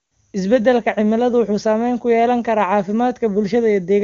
Isbedelka cimiladu wuxuu saameyn ku yeelan karaa caafimaadka bulshada iyo